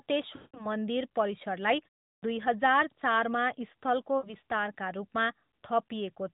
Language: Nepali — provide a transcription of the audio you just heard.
ऐरावतेश्वर मन्दिर परिसरलाई दुई हजार चारमा स्थलको विस्तारका रूपमा थपिएको